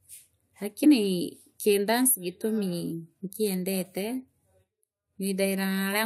lakini kindansi gitumi nkiendete mwithaire aria